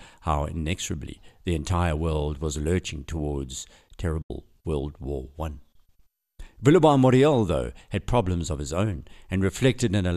how inexorably the entire world was lurching towards terrible World War One. Villebois Mareuil, though, had problems of his own, and reflected in a